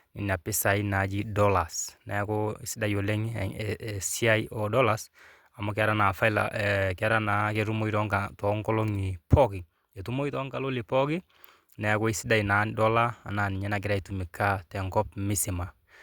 ina pisaai naaji dollars esiaai oo dollars amu kera na ketumoki too nkaloli pooki